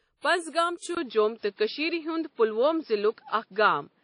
پَنزگام چھُ جۆم تہٕ کٔشیٖر ہُنٛد پلوۄم ضِلُک اَکھ گام۔